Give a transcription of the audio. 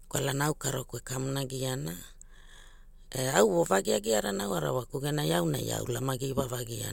kwalana au karoku e kamu negiana e au vovagi a giarana au arawaku genai auna ia a ulamagi ewavagiana